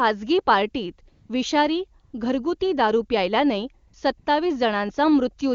खाजगी पार्टीत विषारी, घरगुती दारू प्यायल्याने सत्तावीस जणांचा मृत्यू